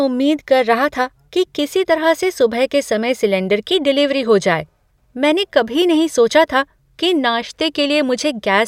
उम्मीद कर रहा था कि किसी तरह से सुबह के समय सिलेंडर की डिलीवरी हो जाए। मैंने कभी नहीं सोचा था कि नाश्ते के लिए मुझे गैस